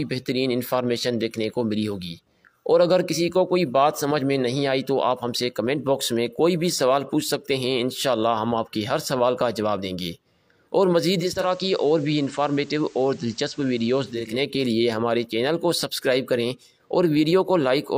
बेहतरीन इन्फॉर्मेशन देखने को मिली होगी और अगर किसी को कोई बात समझ में नहीं आई तो आप हमसे कमेंट बॉक्स में कोई भी सवाल पूछ सकते हैं इन हम आपके हर सवाल का जवाब देंगे और मज़ीद इस तरह की और भी इंफॉर्मेटिव और दिलचस्प वीडियोस देखने के लिए हमारे चैनल को सब्सक्राइब करें और वीडियो को लाइक और